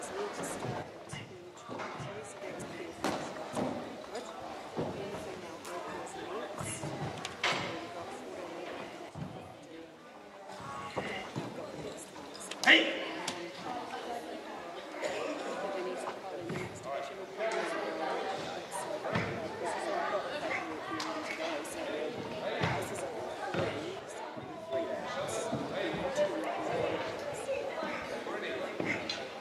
はい